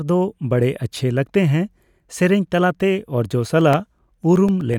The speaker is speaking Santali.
ᱫᱚ '' ᱵᱚᱲᱮ ᱟᱪᱪᱷᱮ ᱞᱟᱜᱽᱛᱮ ᱦᱮ '' ᱥᱮᱨᱮᱧ ᱛᱟᱞᱟᱛᱮ ᱚᱨᱡᱚ ᱥᱟᱞᱟᱜ ᱩᱨᱩᱢ